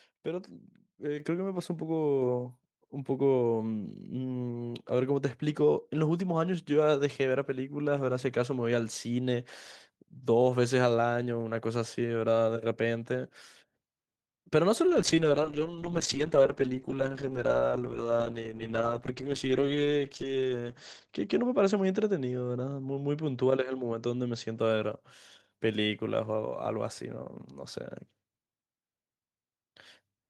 Pero eh, creo que me pasó un poco, un poco, mm, mm, a ver cómo te explico, en los últimos años yo ya dejé de ver películas, ¿verdad? Si acaso me voy al cine dos veces al año, una cosa así, ¿verdad? De repente. Pero no solo en el cine, ¿verdad? Yo no me siento a ver películas en general, ¿verdad? Ni, ni nada, porque considero que, que, que, que no me parece muy entretenido, ¿verdad? Muy, muy puntual es el momento donde me siento a ver películas o algo así, ¿no? No sé.